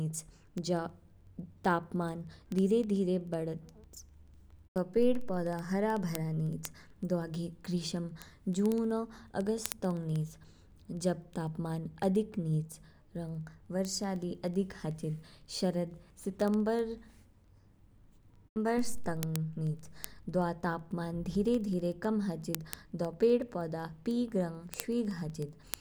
निच, जब तापमान धीरे धीरे बढ़ेच। पेड़पौधे हरेभरे निच। दौगि ग्रीष्म जूनौ अगस्त तंग निच, जब तापमान अधिक निच रंग वर्षा ली अधिक हाचिद। शरद सितंबर से नवंबर तंग निच, दवा तापमान धीरे धीरे कम हाचिद दौ पेड़ पौधे पीग रंग शवीग हाचिद।